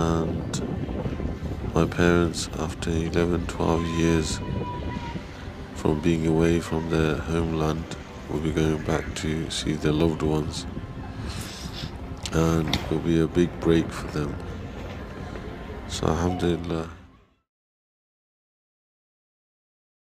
and my parents after 11 12 years from being away from their homeland will be going back to see their loved ones and it will be a big break for them so alhamdulillah it's a big occasion for